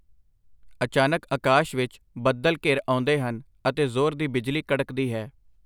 ਅਚਾਨਕ ਅਕਾਸ਼ ਵਿਚ ਬੱਦਲ ਘਿਰ ਆਉਂਦੇ ਹਨ ਅਤੇ ਜ਼ੋਰ ਦੀ ਬਿਜਲੀ ਕੜਕਦੀ ਹੈ.